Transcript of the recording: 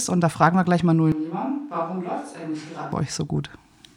Und da fragen wir gleich mal Null Niemann, warum läuft es eigentlich gerade bei euch so gut?